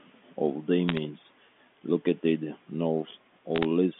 of domes is located north of Lassen